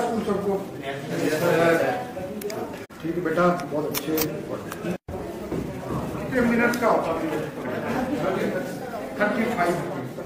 school सबको ठीक है बेटा बहुत अच्छे कितने मिनट का होता है थर्टी फाइव